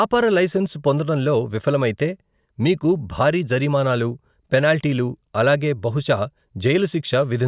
వ్యాపార లైసెన్స్ పొందడంలో విఫలమైతే మీకు భారీ జరిమానాలు, పెనాల్టీలు, అలాగే బహుశా జైలు శిక్ష